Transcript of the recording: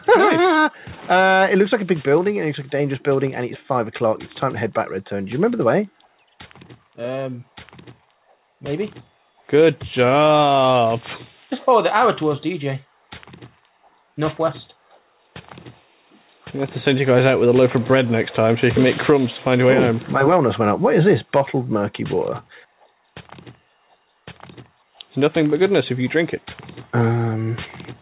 Uh, nice. Uh, it looks like a big building. It looks like a dangerous building, and it's five o'clock. It's time to head back, Redtone. Do you remember the way? Um, maybe. Good job. Just follow the arrow towards DJ. Northwest. You have to send you guys out with a loaf of bread next time so you can make crumbs to find your way oh, home. My wellness went up. What is this? Bottled murky water. It's nothing but goodness if you drink it. Um.